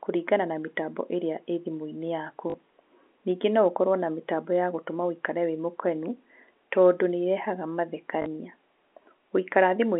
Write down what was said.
kũrĩngana na mĩtambo ĩrĩa ĩ thimũ-inĩ yaku. Ningĩ no ũkorwo na mĩtambo yagũtũma wĩikare wĩ mũkenu tondũ nĩĩrehaga mathekania. Gũikara thimũ-inĩ